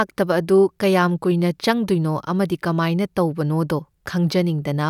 ꯂꯥꯛꯇꯕ ꯑꯗꯨ ꯀꯌꯥꯝ ꯀꯨꯏꯅ ꯆꯪꯗꯣꯏꯅꯣ ꯑꯃꯗꯤ ꯀꯃꯥꯏꯅ ꯇꯧꯕꯅꯣꯗꯣ ꯈꯪꯖꯅꯤꯡꯗꯅ